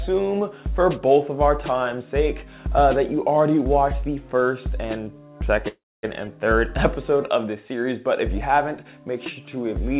assume for both of our time's sake uh, that you already watched the first and second and third episode of this series. But if you haven't, make sure to at least